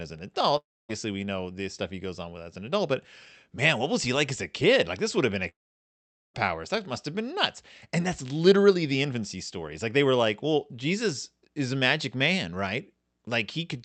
as an adult. Obviously, we know the stuff he goes on with as an adult, but man, what was he like as a kid? Like, this would have been a superpowers. That must have been nuts. And that's literally the infancy stories. Like, they were like, well, Jesus is a magic man, right? Like, he could